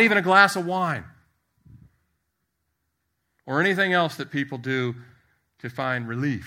even a glass of wine, or anything else that people do to find relief.